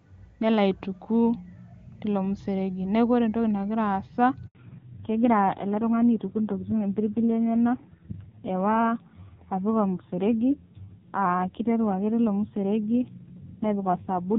nelo aituku teilo museregi neeku ore entoki nagira aasa kegira ele tungani aituku impirbili enye ka, ewaa apik olmuseregi aa kiteru ake teilo museregi, nepik osabuni.